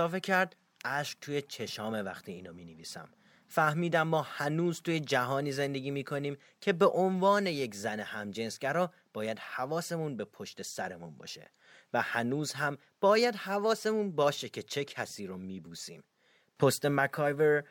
کرد اشک توی چشام وقتی اینو می نویسم فهمیدم ما هنوز توی جهانی زندگی می کنیم که به عنوان یک زن همجنسگرا باید حواسمون به پشت سرمون باشه و هنوز هم باید حواسمون باشه که چه کسی رو میبوسیم پست مکایور